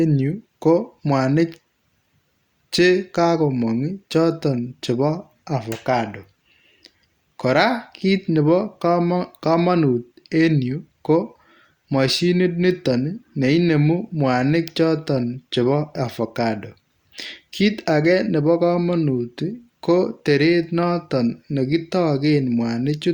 en yu, ko mwanik che kakomong ii choton chebo avocado , kora kiit nebo kamanut en yu ko mashinit niton neinemu mwanik choton chebo avocado, kiit ake nebo kamanut ii ko teret noton ne kitoken mwanichuton